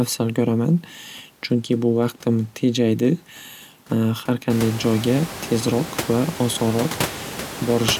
afzal ko'raman chunki bu vaqtimni tejaydi xarqanday joyga tezroq va osonroq borishim